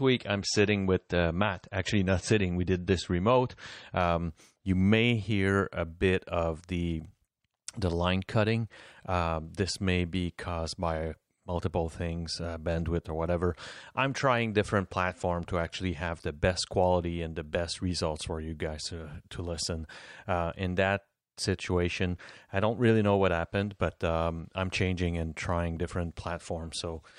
week I'm sitting with uh, Matt. Actually, not sitting, we did this remote. Um, you may hear a bit of the the line cutting. Um, this may be caused by multiple things, uh, bandwidth or whatever. I'm trying different platform to actually have the best quality and the best results for you guys to listen. Uh, in that situation. I don't really know what happened, but um, I'm changing and trying different platforms. So,